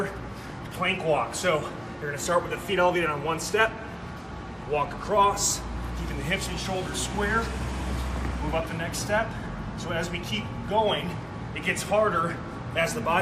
plank walk. So you're gonna start with the feet elevated on one step, walk across, keeping the hips and shoulders square, move up the next step. So as we keep going, it gets harder as the body